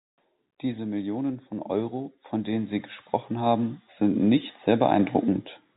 Diese Millionen von Euro, von denen Sie gesprochen haben, sind nicht sehr beeindruckend.